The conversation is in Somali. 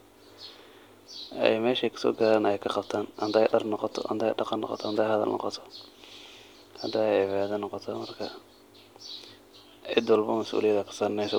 oo meshey kasogaran kaqabta hadey dar noqoto hadey daqan noqoto marka cid walbo mas'uliyad aya kasaran.